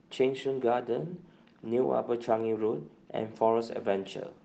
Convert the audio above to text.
Cheng Soon Garden New Upper Changi Road and Forest Adventure